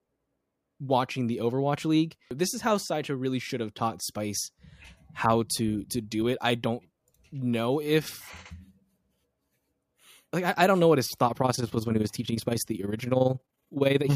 watching the Overwatch League. This is how Saito really should have taught Spice how to to do it. I don't know if like I, I, don't know what his thought process was when he was teaching Spice the original way that mm-hmm.